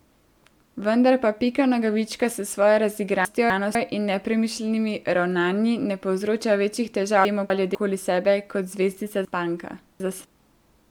Vendar pa Pika Nogavička s svojo razigranostjo in nepremišljenimi ravnanji ne povzroča večjih težav ljudem okoli sebe kot Zvezdica Zaspanka.